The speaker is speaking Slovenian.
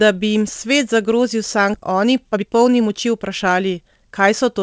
da bi jim svet zagrozil s sankcijami, oni pa bi polni moči vprašali: "Kaj so to